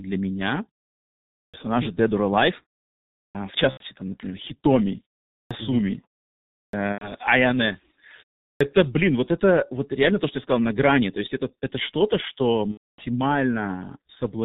для меня персонажи Dead or Alive, а, в частности, там, например, Хитоми, Касуми, mm-hmm. Аяне, это, блин, вот это, вот реально то, что я сказал, на грани. То есть это, это что-то, что максимально